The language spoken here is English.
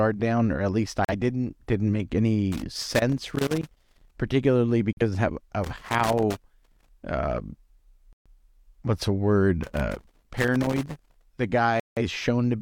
guard down, or at least I didn't. Didn't make any sense really, particularly because of, how uh, what's a word uh, paranoid the guy is shown to